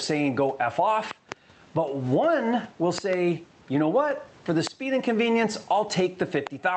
saying go F off. But one will say, you know what? For the speed and convenience, I'll take the 50,000.